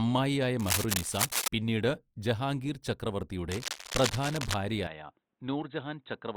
അമ്മായിയായ മെഹറുന്നിസ്സ പിന്നീട് ജഹാംഗീർ ചക്രവർത്തിയുടെ പ്രധാനഭാര്യയായ നൂർജഹാൻ